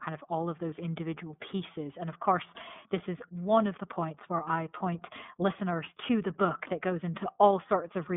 kind of all of those individual pieces. And of course, this is one of the points where I point listeners to the book that goes into all sorts of